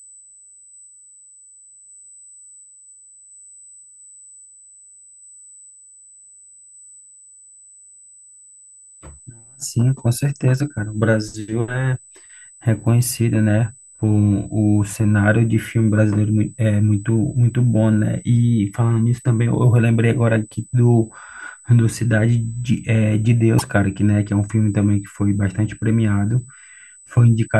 Sim, com certeza, cara. O Brasil é reconhecido, né? Por, um, o cenário de filme brasileiro mui- é muito, muito bom, né? E falando nisso também, eu relembrei agora aqui do, do Cidade de, é, de Deus, cara, que, né, que é um filme também que foi bastante premiado. Foi indicado